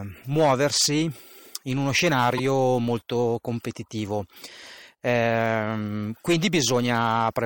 muoversi in uno scenario molto competitivo. Eh, quindi bisogna